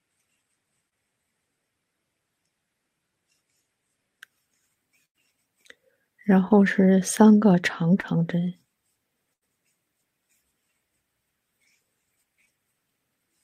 然后是三个长长针，